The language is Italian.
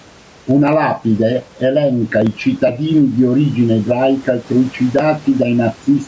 Una lapide elenca i cittadini di origine ebraica trucidati dai nazisti